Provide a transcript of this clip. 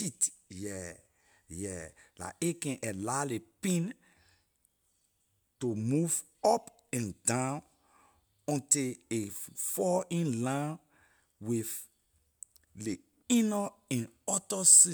teeth yeah yeah la a can allow ley pin to move up and down until a fall in line with ley inner and outer